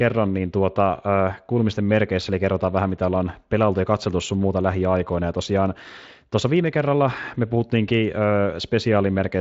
kerran niin tuota, äh, kuulumisten merkeissä, eli kerrotaan vähän mitä ollaan pelailtu ja katseltu sun muuta lähiaikoina. Ja tosiaan Tuossa viime kerralla me puhuttiinkin ö, spesiaalimerkeissä